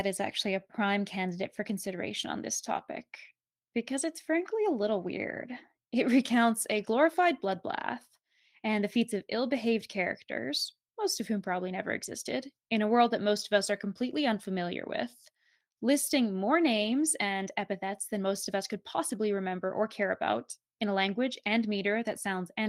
is actually a prime candidate for consideration on this topic, because it's frankly a little weird. It recounts a glorified bloodbath and the feats of ill behaved characters, most of whom probably never existed, in a world that most of us are completely unfamiliar with, listing more names and epithets than most of us could possibly remember or care about, in a language and meter that sounds